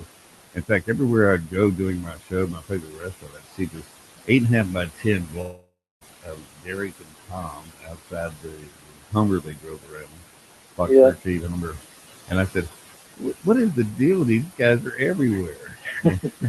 In fact, everywhere I'd go doing my show, my favorite restaurant, I'd see this eight and a half by ten glossy of, of Derek and Tom outside the, the Hummer they drove around, Fox yeah. 13 Hummer. And I said, what, what is the deal? These guys are everywhere.